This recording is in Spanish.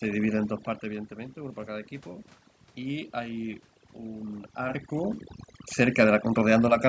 se divide en dos partes, evidentemente, uno para cada equipo, y hay un arco cerca de la... rodeando la